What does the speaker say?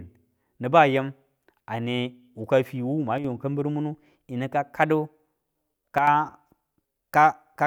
niba yim ane wuka fi wu mwan you kambiur munu yinu ka kadu ka- ka- ka-